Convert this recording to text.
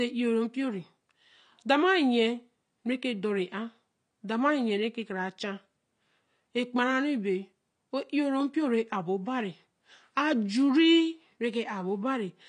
e oro npio re da ma nyen re ke do re a da ma nyen re ke kara cha re kpa ree re be e oro npio re abo obari ajure reke a bor obari